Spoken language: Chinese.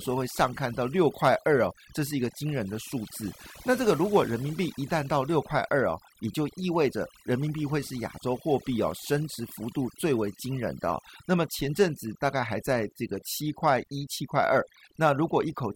说会上看到六块二哦，这是一个惊人的数字。那这个如果人民币一旦到六块二哦，也就意味着人民币会是亚洲货币哦升值幅度最为惊人的。那么前阵子大概还在这个七。七块一，七块二。那如果一口